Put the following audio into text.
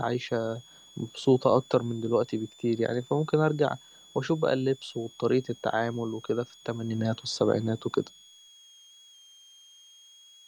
عايشة مبسوطة اكتر من دلوقتي بكتير يعني فممكن ارجع واشوف بقى اللبس وطريقة التعامل وكده في الثمانينات والسبعينات وكده